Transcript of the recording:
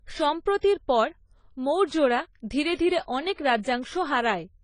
সম্প্রতির পর, মৌর্যরা ধীরে ধীরে অনেক রাজ্যাংশ হারায়।